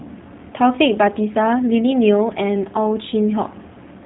Taufik Batisah Lily Neo and Ow Chin Hock